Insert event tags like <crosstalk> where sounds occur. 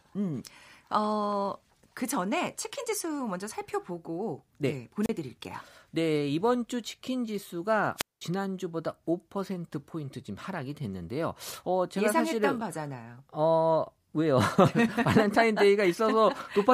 음. 어, 그 전에 치킨 지수 먼저 살펴보고 네. 네, 보내드릴게요. 네, 이번 주 치킨 지수가 지난주보다 5% 포인트 지금 하락이 됐는데요. 어, 제가 예상했던 바잖아요. 어, 왜요? <laughs> 발렌타인데이가 있어서